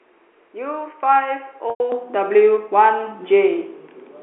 U five O W one J